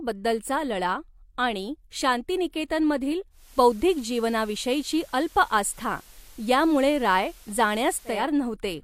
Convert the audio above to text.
कलकत्त्याबद्दलचा लळा आणि शांतिनिकेतनमधील बौद्धिक जीवनाविषयीची अल्प आस्था यामुळे राय जाण्यास तयार नव्हते.